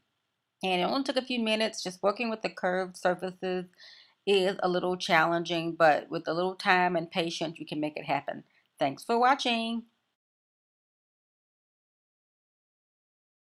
and it only took a few minutes just working with the curved surfaces is a little challenging but with a little time and patience you can make it happen thanks for watching